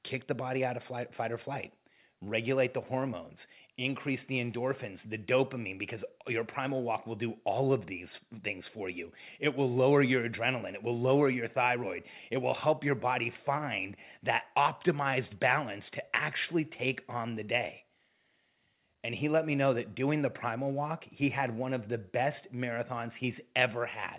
kick the body out of flight, fight or flight regulate the hormones, increase the endorphins, the dopamine, because your primal walk will do all of these things for you. It will lower your adrenaline, it will lower your thyroid, it will help your body find that optimized balance to actually take on the day. And he let me know that doing the primal walk, he had one of the best marathons he's ever had.